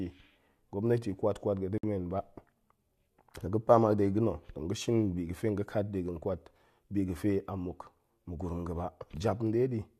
gopnati kwat kwat ga̱ɗemen ba, laga̱ ɓam a de ga̱na̱ tong ga̱ shin bi ga̱fe ga̱ kat ɗe ga̱n kwat biga̱fe a muk mugurum ga̱ ba, jap nɗe ɗi,